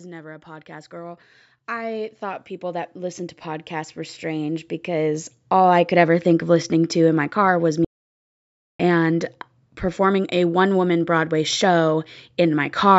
never a podcast girl. I thought people that listened to podcasts were strange because all I could ever think of listening to in my car was And performing a one woman Broadway show in my car